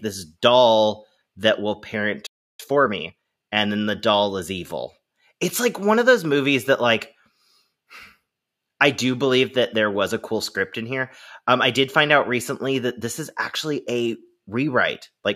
this doll that will parent for me, and then the doll is evil. It's like one of those movies that like. I do believe that there was a cool script in here. Um, I did find out recently that this is actually a rewrite, like